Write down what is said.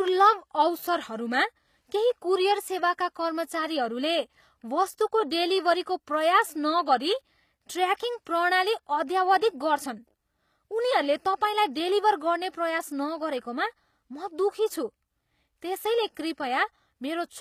दुर्लभ अवसरहरूमा, केही कुरियर सेवाका कर्मचारीहरूले वस्तुको डेलिभरीको प्रयास नगरी ट्र्याकिङ प्रणाली अद्यावधिक गर्छन्। उनीहरूले तपाईँलाई डेलिभर गर्ने प्रयास नगरेकामा म दुःखी छु। त्यसैले कृपया मेरो